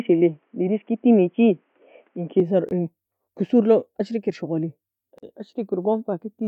deagid ta in kssure lo shogoli ketty zenago fa